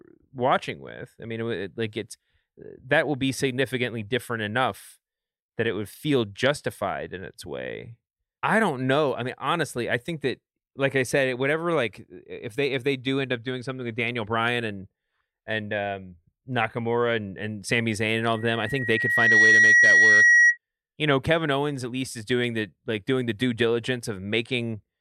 watching with, I mean, it, like it's that will be significantly different enough that it would feel justified in its way. I don't know. I mean, honestly, I think that like I said, whatever like if they if they do end up doing something with Daniel Bryan and and um Nakamura and, and Sami Zayn and all of them, I think they could find a way to make that work. You know, Kevin Owens at least is doing the like doing the due diligence of making